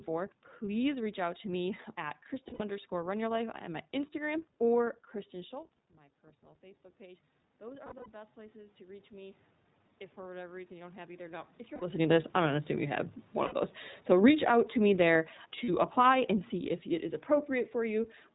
Four, please reach out to me at Kristen underscore run your life. I am at Instagram or Kristen Schultz, my personal Facebook page. Those are the best places to reach me. If for whatever reason you don't have either, no, if you're listening to this, I'm going to assume you have one those. So reach out to me there to apply and see if it is appropriate for you.